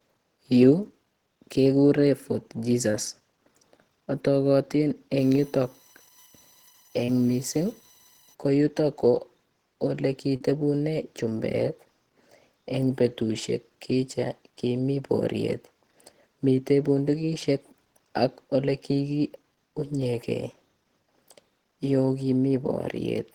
Yu kekure Fort Jesus. Otogotin eng yutok eng mising ko yutok ko ole kiteputen chumbek eng betusiek kiche kimi boriet. Mite bundukisiek ak olekiunye gee yugimi boriet.